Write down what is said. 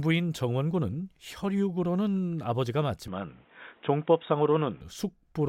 정부인 정원군은 혈육으로는 아버지가 맞지만 종법상으로는 숙부로